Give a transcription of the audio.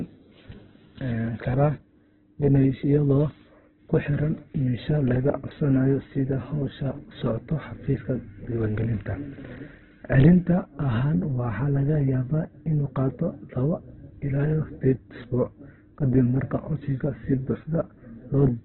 duwanaan karaa iyadoo ku xiran meesha laga codsaday iyo sida hawsha u socoto xafiiska diiwaangelinta. Celcelis ahaan, waxaa laga yaabaa in ay qaadato laba ilaa sided usbuuc kadib marka codsiga si buuxda loo